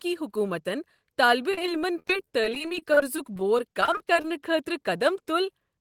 حکومتن طالب علِمن پٮ۪ٹھ تعلیمی قرضک بور کم کرنہٕ خٲطرٕ قدم تل،